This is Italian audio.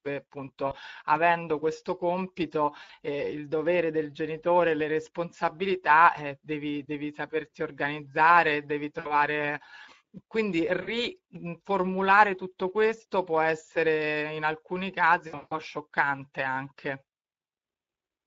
eh, appunto avendo questo compito, eh, il dovere del genitore, le responsabilità, eh, devi, devi saperti organizzare, devi trovare... Quindi riformulare tutto questo può essere in alcuni casi un po' scioccante anche.